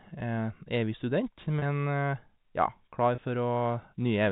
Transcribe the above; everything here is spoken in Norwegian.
Er evig student, men, ja, klar for å nye